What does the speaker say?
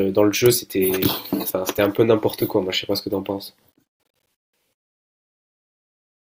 dans le jeu, c'était enfin, c'était un peu n'importe quoi, moi je sais pas ce que t'en penses.